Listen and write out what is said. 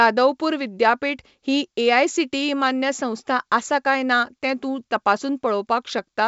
जादवपूर विद्यापीठ ही एआयसीटीई मान्य संस्था आसा काय ना तें तूं तपासून पळोवपाक शकता?